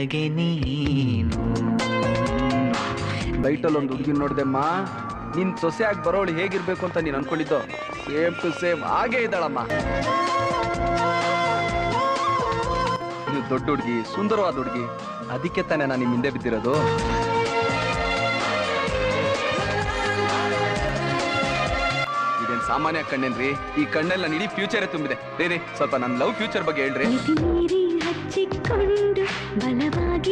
ನೀನು ಲೈಟಲ್ಲಿ ಒಂದು ಹುಡುಗಿ ಅಮ್ಮ ನಿನ್ ಆಗಿ ಬರೋಳು ಹೇಗಿರ್ಬೇಕು ಅಂತ ನೀನ್ ಅನ್ಕೊಂಡಿದ್ದು ಸೇಮ್ ಟು ಸೇಮ್ ಹಾಗೆ ಇದ್ದಾಳಮ್ಮ ನೀವು ದೊಡ್ಡ ಹುಡುಗಿ ಸುಂದರವಾದ ಹುಡುಗಿ ಅದಕ್ಕೆ ತಾನೇ ನಾನು ನಿಮ್ಮ ಹಿಂದೆ ಬಿದ್ದಿರೋದು ಇದೇನು ಸಾಮಾನ್ಯ ಕಣ್ಣೇನ್ರಿ ಈ ಕಣ್ಣೆಲ್ಲ ನೀಡಿ ಇಡೀ ಫ್ಯೂಚರೇ ತುಂಬಿದೆ ರೀ ಸ್ವಲ್ಪ ನನ್ನ ಲವ್ ಫ್ಯೂಚರ್ ಬಗ್ಗೆ ಹೇಳ್ರಿ ಬಲವಾಗಿ